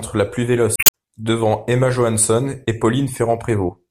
montre la plus véloce, devant Emma Johansson et Pauline Ferrand-Prévot.